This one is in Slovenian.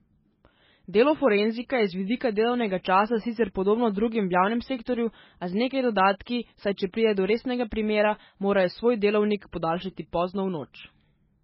Delo forenzika je z vidika delovnega časa sicer podobno drugim v javnem sektorju, a z nekaj dodatki, saj če pride do resnega primera, morajo svoj delovnik podaljšati pozno v noč.